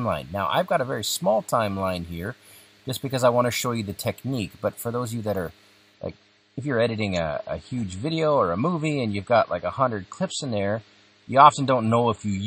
timeline? Now, I've got a very small timeline here, just because I want to show you the technique, but for those of you that are, like, if you're editing a, a huge video or a movie and you've got like 100 clips in there, you often don't know if you